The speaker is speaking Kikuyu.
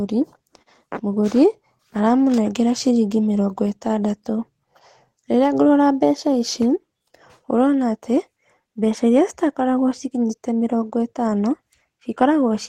Mũgũri aramũnengera ciringi mĩrongo ĩtandatũ. Rĩrĩa ngũrora mbeca ici, ũrona atĩ mbeca iria citakoragwo cikinyĩte mĩrongo ĩtano, cikoragwo ci